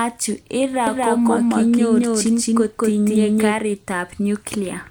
Mathew: Iran komokiyochin kotinye ngarik kap nuclear.